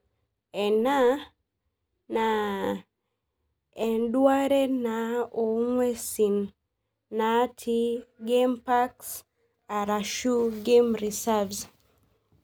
ena na enduare onguesin natii gameparks ashu game reserves